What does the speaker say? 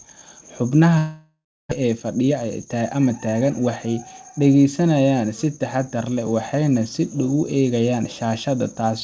Xubnaha ee fadhiya ama taagan waxay dhagaysanayaan si taxaddar leh, waxayna si dhow u eegayaan shaashada, taas